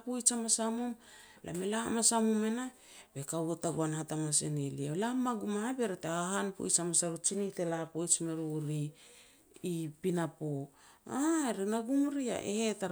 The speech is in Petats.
poij hamas a mum. Lam e la hamas a mum e nah be kaua tagoan e hat hamas e ne lia, "Lam me gum a hah, be ri te hahan poij hamas e ru tsinih te la poij me ru ri i pinapo", "Aah, ri na gum ri iah", "E heh tara